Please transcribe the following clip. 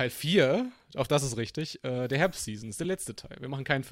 4, auch das ist richtig, äh, der Herbstseason ist der letzte Teil. Wir machen keinen